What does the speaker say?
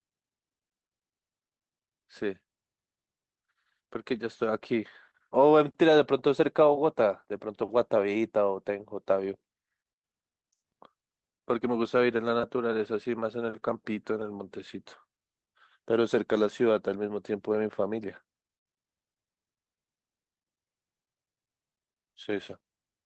sí, porque yo estoy aquí. O eh, mentira, de pronto cerca de Bogotá, de pronto Guatavita o Tenjo, Tavio, porque me gusta vivir en la naturaleza, así más en el campito, en el montecito. pero cerca a la ciudad al mismo tiempo de mi familia. Sí, sí.